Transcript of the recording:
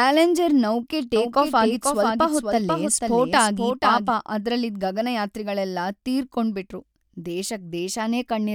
challenger ನೌಕೆ take off ಆಗಿದ್ ಸ್ವಲ್ಪ ಹೊತ್ತಲ್ಲೇ ಸ್ಫೋಟ ಆಗಿ ಪಾಪ ಅದ್ರಲ್ಲಿದ್ ಗಗನಯಾತ್ರಿಗಳೆಲ್ಲ ತೀರ್ಕೊಂಡ್ಬಿಟ್ರು.. ದೇಶಕ್‌ ದೇಶನೇ